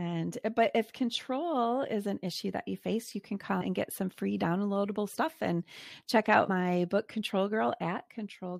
And, but if control is an issue that you face, you can come and get some free downloadable stuff and check out my book, Control Girl, at